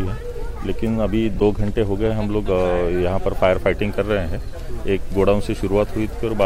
है लेकिन अभी दो घंटे हो गए हम लोग यहाँ पर फायर फाइटिंग कर रहे हैं एक गोडाउन से शुरुआत हुई थी और